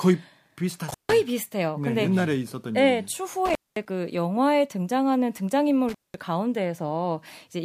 거의 비슷하 거의 비슷해요. 네, 근데 옛날에 있었던 네, 얘기 추후에 그 영화에 등장하는 등장 인물들 가운데에서 이제